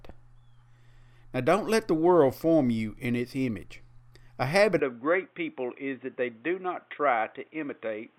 Now, don't let the world form you in its image. A habit of great people is that they do not try to imitate